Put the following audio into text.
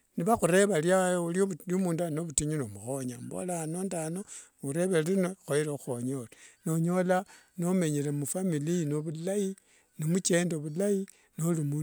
vivakhureva lio mundu alinende vutinyu nomukhonya, omuvorera ano nende ano khureve lino khoire ukhuhonya ori. Nonyola nomenyere mfamilii ino ovulai nimuchenda vhulai nolimundu